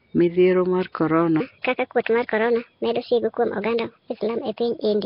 Midhiero mar korona: Kaka kuot mar korona medo sigu kuom oganda Islam e piny India